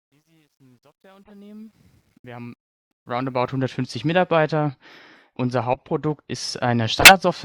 Dizzy ist ein Softwareunternehmen. Wir haben roundabout 150 Mitarbeiter. Unser Hauptprodukt ist eine Standardsoftware